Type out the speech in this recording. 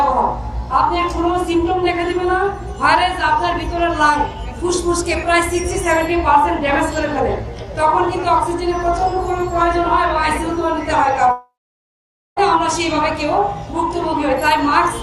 ভয়াবহ আপনি কোনো সিমটম দেখা দেবে না ভাইরাস আপনার ভিতরে লাগে ফুসফুসকে প্রায় সিক্সটি সেভেন্টি পার্সেন্ট ড্যামেজ করে ফেলে তখন কিন্তু অক্সিজেনের প্রচন্ড কোনো প্রয়োজন হয় এবং আইসিউতেও নিতে হয় কাউকে না আমরা সেইভাবে কেউ ভুক্তভোগী হয় তাই মাস্ক